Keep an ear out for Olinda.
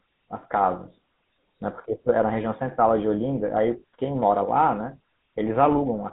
as casas. né? Porque isso é na região central de Olinda, aí quem mora lá, né? Eles alugam as